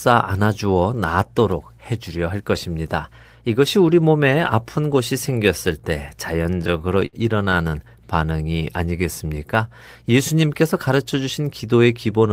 안아주어 낫도록 해주려 할 것입니다. 이것이 우리 몸에 아픈 곳이 생겼을 때 자연적으로 일어나는 반응이 아니겠습니까? 예수님께서 가르쳐 주신 기도의 기본은